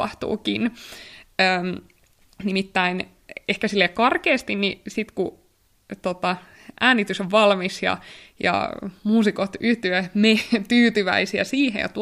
tapahtuukin. Öm, nimittäin ehkä sille karkeasti, niin sitten kun tota, äänitys on valmis ja, ja muusikot yhtyvät me tyytyväisiä siihen ja